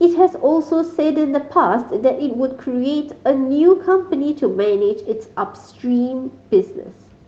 it has also said in the past that it would create a new company to manage its upstream business